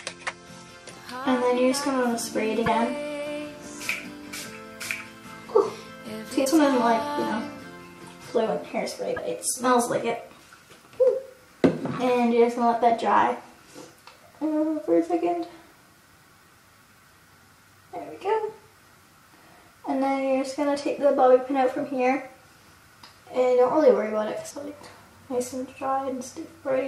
And then you're just going to spray it again. This one isn't like, you know, fluent hairspray, but it smells like it. And you're just gonna let that dry uh, for a second. There we go. And then you're just gonna take the bobby pin out from here. And don't really worry about it because like nice and dry and stiff already.